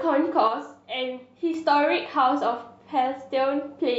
Concourse and Historic House of